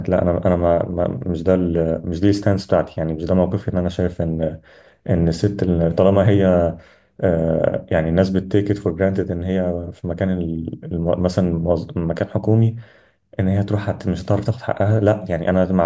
لا انا انا ما ما- مش ده ال- مش دي الستانس بتاعتي يعني مش ده موقفي ان انا شايف ان ان الست ال- طالما هي آه، يعني الناس بتتيك ات فور جرانتد ان هي في مكان ال- الم- مثلا موظ- مكان حكومي ان هي تروح هت- مش هتعرف تاخد حقها لا يعني انا مع